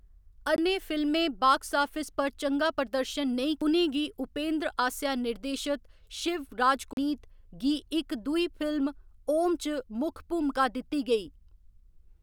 दौनें फिल्में box office पर चंगा प्रदर्शन नेईं उ'नें गी उपेंद्र आसेआ निर्देशत शिवराजकुमार अभिनीत गी इक दूई फिल्म ओम च मुक्ख भूमका दित्ती गेई।